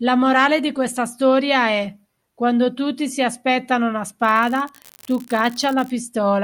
La morale di questa storia è: quando tutti si aspettano una spada, tu caccia la pistola.